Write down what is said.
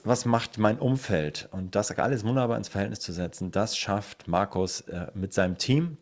was macht mein Umfeld? Und das alles wunderbar ins Verhältnis zu setzen, das schafft Markus äh, mit seinem Team